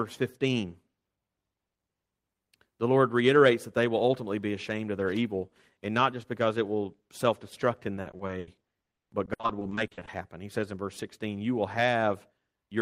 verse 15, the Lord reiterates that they will ultimately be ashamed of their evil, and not just because it will self destruct in that way, but God will make it happen. He says in verse 16, You will have your